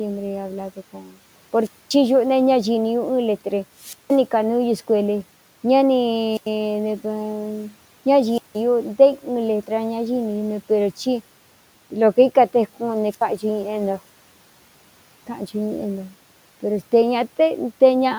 siepre abla dúkua porquē thí ñuꞌune ña xini ñu ɨn letre kanuu ñu scuele ñá ni ñá ñu nté ɨn letra ña íni ñu ne pero cí lo kōika tekú ne kaꞌnchu iꞌén nto kaꞌan chu iꞌen nto per tē ña te